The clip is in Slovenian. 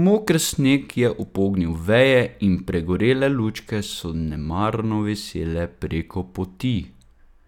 Moker sneg je upognil veje in pregorele lučke so nemarno visele preko poti.